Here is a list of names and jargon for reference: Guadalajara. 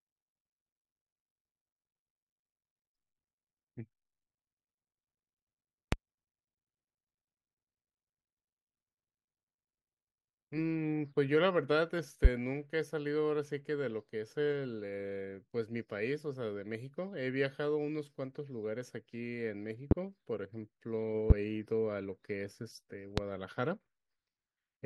ujú. Mm, pues yo la verdad, este, nunca he salido ahora sí que de lo que es el, eh, pues mi país, o sea, de México. He viajado a unos cuantos lugares aquí en México. Por ejemplo, he ido a lo que es este Guadalajara.